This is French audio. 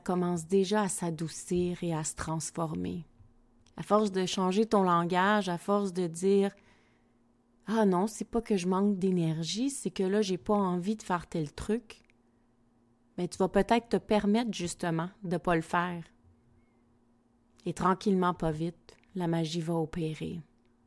commence déjà à s'adoucir et à se transformer. À force de changer ton langage, à force de dire ah non, c'est pas que je manque d'énergie, c'est que là, j'ai pas envie de faire tel truc. Mais tu vas peut-être te permettre justement de pas le faire. Et tranquillement, pas vite, la magie va opérer.